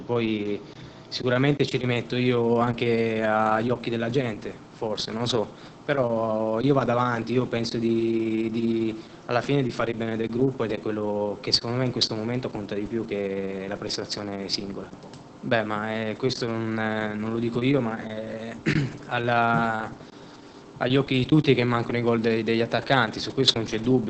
poi sicuramente ci rimetto io anche agli occhi della gente, forse, non so. Però io vado avanti, io penso di, di, alla fine di fare il bene del gruppo ed è quello che secondo me in questo momento conta di più che la prestazione singola. Beh, ma è, eh, questo non, non, lo dico io, ma è eh, alla agli occhi di tutti che mancano i gol dei, degli attaccanti, su questo non c'è dubbio,